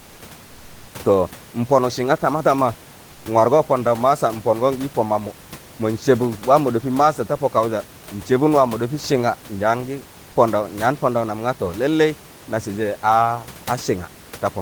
to npọnụk sịnga tama tama nwargọ pọndọụ masa npọngọn ị pọ mamụ mọn sẹbụk waam mọ ɗọpị masa ta pọ kaụza n sẹbụn waam mọ ɗọbị sịnga nyaan gị pọndọw nyaan pọndọw nam ga to lalle na sị jẹ a sịnga ta pọ